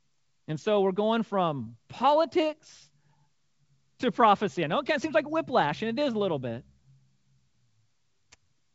And so we're going from politics to prophecy. I know it kind of seems like whiplash, and it is a little bit.